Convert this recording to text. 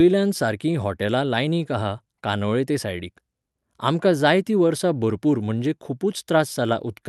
वयल्यान सारकीं हॉटेलां लायनीक आसा, कानोळे ते सायडिक. आमकां जायतीं वर्सां भरपूर म्हणजे खूपूच त्रास जाला उदकाक